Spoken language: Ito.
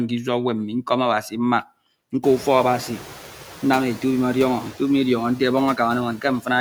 ke isua uwem mmi. Nkom Abasi mma, nka ufọk Abasi Akanam Akanam etubim ọdiọñọ. Etubum idiọñọ nte ọboñ akam ono inñ ke mfin edi